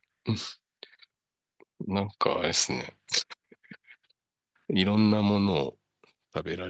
なんか、あれですね。いろんなものを食べら